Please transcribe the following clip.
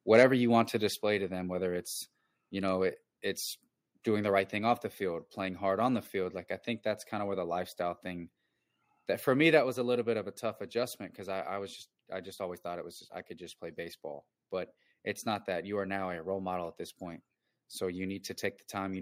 whatever you want to display to them, whether it's, you know, it, it's doing the right thing off the field, playing hard on the field. Like I think that's kind of where the lifestyle thing that for me that was a little bit of a tough adjustment because I, I, was just I just always thought it was just I could just play baseball. But it's not that you are now a role model at this point. So you need to take the time, you